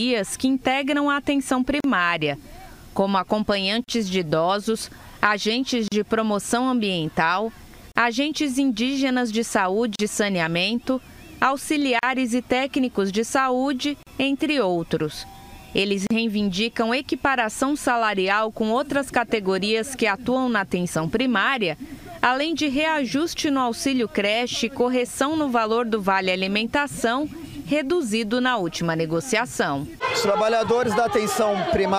que integram a atenção primária, como acompanhantes de idosos, agentes de promoção ambiental, agentes indígenas de saúde e saneamento, auxiliares e técnicos de saúde, entre outros. Eles reivindicam equiparação salarial com outras categorias que atuam na atenção primária, além de reajuste no auxílio creche, correção no valor do vale alimentação reduzido na última negociação. Os trabalhadores da atenção primária